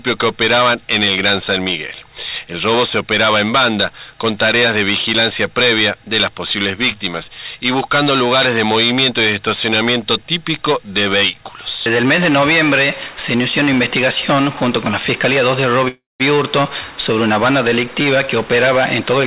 que operaban en el Gran San Miguel. El robo se operaba en banda, con tareas de vigilancia previa de las posibles víctimas y buscando lugares de movimiento y de estacionamiento típico de vehículos. Desde el mes de noviembre se inició una investigación junto con la Fiscalía 2 de Robi Hurto sobre una banda delictiva que operaba en todo el